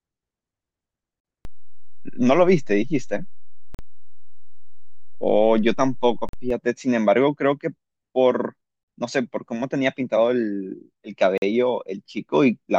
¿No lo viste, dijiste? O yo tampoco, fíjate. Sin embargo, creo que por, no sé, por cómo tenía pintado el, el cabello el chico y la